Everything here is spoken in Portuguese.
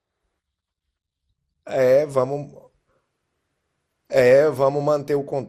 É, vamos, é, vamos manter o